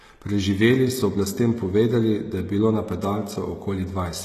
Preživeli so oblastem povedali, da je bilo napadalcev okoli dvajset.